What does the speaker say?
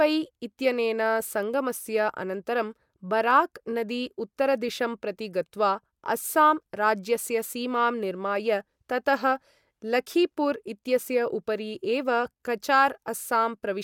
इत्यनेन सङ्गमस्य अनन्तरं, बराक् नदी उत्तरदिशं प्रति गत्वा अस्साम् राज्यस्य सीमां निर्माय ततः लखीपूर् इत्यस्य उपरि एव कचार् अस्सां प्रविशति।